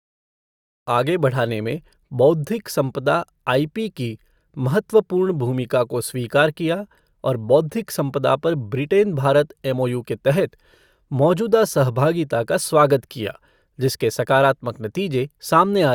व्यापार को आगे बढ़ाने में बौद्धिक संपदा आईपी की महत्वपूर्ण भूमिका को स्वीकार किया और बौद्धिक संपदा पर ब्रिटेन भारत एमओयू के तहत मौजूदा सहभागिता का स्वागत किया, जिसके सकारात्मक नतीजे सामने आ